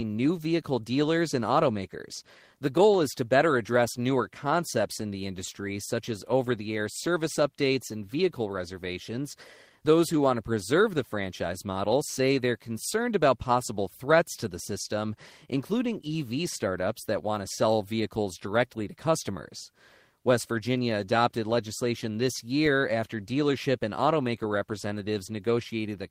new vehicle dealers and automakers. The goal is to better address newer concepts in the industry, such as over the air service updates and vehicle reservations, those who want to preserve the franchise model say they're concerned about possible threats to the system, including EV startups that want to sell vehicles directly to customers. West Virginia adopted legislation this year after dealership and automaker representatives negotiated a